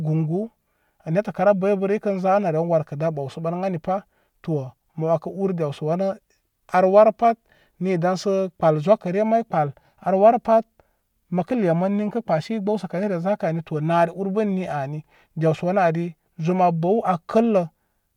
gun guwu nə nette kan abəy bərə ikən za ən are warkə da ɓawsə ɓən ən anipa to mə wəkə ur dewsə wənə ar warə pat ni daysə kpəl zəkəre may kpəl ar war pat məkə le mən ninkə kpəse bəwsə kaynə re zakə ari to nari urbə ən ni ani dewsə wani ari zuma bəw a kəllə